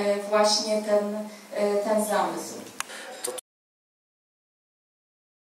właśnie ten, ten zamysł. To